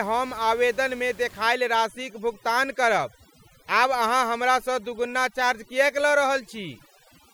हम आवेदनमे देखायल राशिक भुगतान करब। आब अहाँ हमरासँ दुगुना चार्ज किएक लऽ रहल छी?